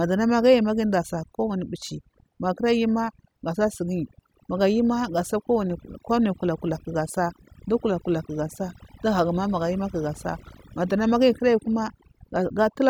madunama guyi ayima gaduga saa kowani bici magurayima ga saa suguyi maya a yuma gasakowanibili kowani kula kula kuga a saa duwo kula kola kuga asaa dowu hagu maga ayubu ga a saa maduwu namaguyi kurayi ma kuga atulari